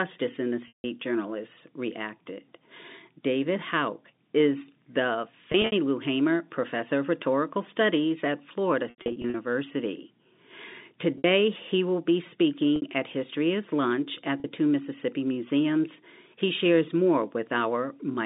justice in the state, journalists reacted. Davis Houck is the Fannie Lou Hamer Professor of Rhetorical Studies at Florida State University. Today, he will be speaking at History is Lunch at the two Mississippi Museums. He shares more with our Michael